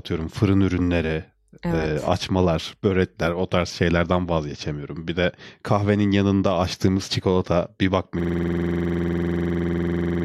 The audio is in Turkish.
atıyorum fırın ürünleri, e, evet. e, açmalar, börekler o tarz şeylerden vazgeçemiyorum. Bir de kahvenin yanında açtığımız çikolata bir bakmışsın